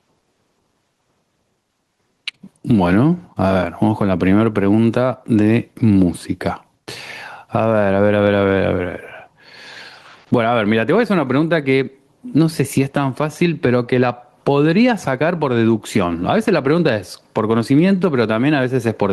Bueno, a ver, vamos con la primera pregunta de música. A ver, a ver, a ver, a ver, a ver. Bueno, a ver, mira, te voy a hacer una pregunta que no sé si es tan fácil, pero que la podría sacar por deducción. A veces la pregunta es por conocimiento, pero también a veces es por